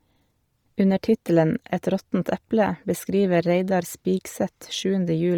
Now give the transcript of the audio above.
Under tittelen "Et råttent eple" beskriver Reidar Spigseth 7. juli